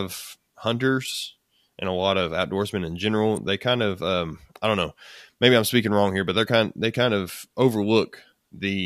of hunters and a lot of outdoorsmen in general they kind of um, I don't know maybe I'm speaking wrong here, but they're kind they kind of overlook the